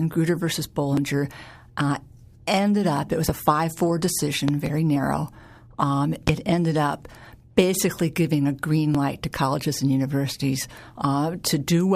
Grutter versus Bollinger uh, ended up, it was a 5 4 decision, very narrow. Um, it ended up basically giving a green light to colleges and universities uh, to do